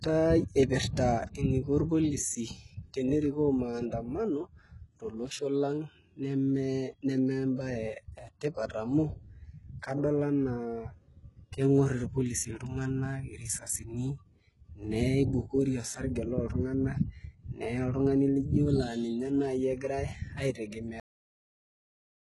aai ipirta eniko irpolisi enerikoo maandamano tolosho lang' neme embaye etipat amu amu adol enaa keng'orr irpolisi iltung'anak irisasini neibukuri osarge lol tung'anak neye oltung'ani lijio laa ninye naai egirai aitegemea